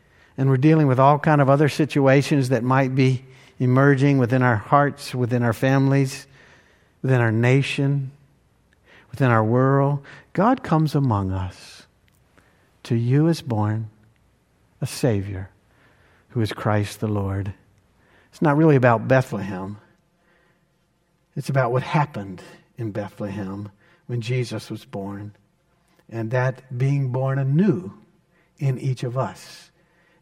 and we're dealing with all kind of other situations that might be emerging within our hearts, within our families, within our nation, within our world, God comes among us. To you is born a Savior who is Christ the Lord. It's not really about Bethlehem, it's about what happened in Bethlehem when Jesus was born, and that being born anew in each of us